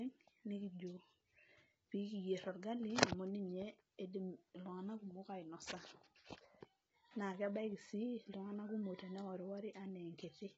nekijo pii kiyer orgali amu ninye idim iltung'anak kumok ainosa naake kebaiki sii iltung'anak kumok teneworiwori enaa enkiti.